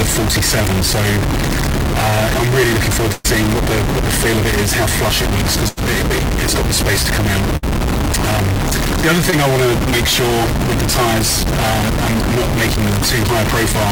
of 47. So uh, I'm really looking forward to seeing what the what the feel of it is, how flush it looks, because it, has got the space to come out. Um, the other thing I want to make sure with the tyres uh, and not making them too high profile